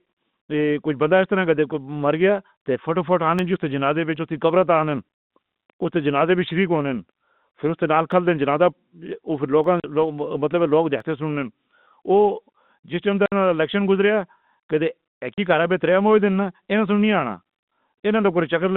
کوئی بندہ مر گیا۔